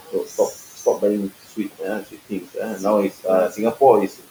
no stop stop buying sweet ah sweet things ah now is uh Singapore is